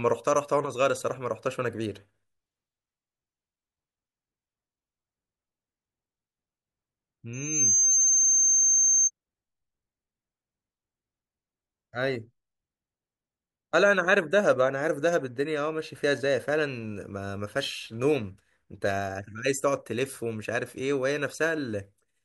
رحتها رحتها وانا صغير الصراحه ما رحتهاش وانا كبير امم ايوه آه، لا انا عارف دهب انا عارف دهب الدنيا اه ماشي فيها ازاي فعلا ما ما فيهاش نوم انت هتبقى عايز تقعد تلف ومش عارف ايه وهي نفسها ال-